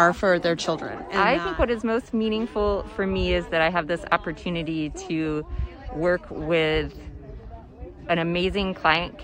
are for their children. And I think what is most meaningful for me is that I have this opportunity to work with an amazing client